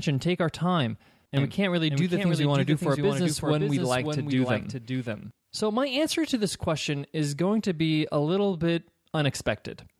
take our time, and we can't really do the things we want to do for our business when we like to do them. So, my answer to this question is going to be a little bit unexpected.